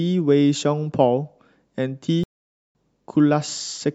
Lee Wei Song Paul and T Kulasekaram